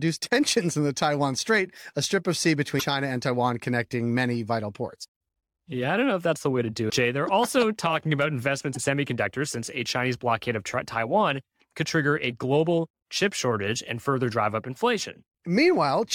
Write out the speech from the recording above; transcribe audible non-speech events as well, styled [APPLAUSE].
reduce [LAUGHS] tensions in the Taiwan Strait, a strip of sea between China and Taiwan connecting many vital ports. Yeah, I don't know if that's the way to do Jay. They're also [LAUGHS] talking about investments in semiconductors since a Chinese blockade of Taiwan could trigger a global chip shortage and further drive up inflation. Meanwhile,